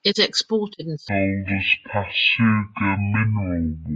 is exported and sold as Passugger mineral